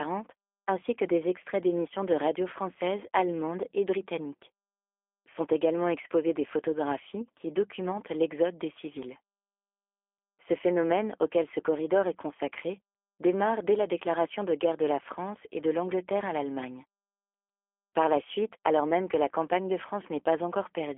ainsi que des extraits d'émissions de radio française, allemande et britannique. Sont également exposées des photographies qui documentent l'exode des civils. Ce phénomène auquel ce corridor est consacré démarre dès la déclaration de guerre de la France et de l'Angleterre à l'Allemagne. Par la suite, alors même que la campagne de France n'est pas encore perdue,